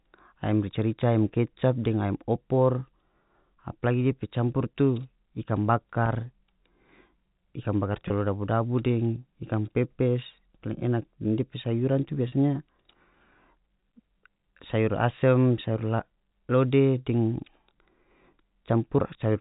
ayam rica-rica ayam kecap deng ayam opor apalagi dia pe campur tu ikan bakar ikan bakar colo dabu-dabu deng ikan pepes paling enak deng dia pe sayuran tu biasanya sayur asem sayur lode deng campur sayur